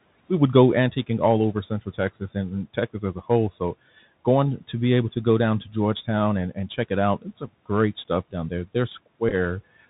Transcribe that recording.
we would go antiquing all over Central Texas and, and, Texas as a whole. So going to be able to go down to Georgetown and, and check it out. It's some great stuff down there. Their square,